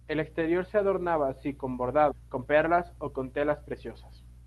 El exterior se adornaba así con bordados, con perlas o con telas preciosas.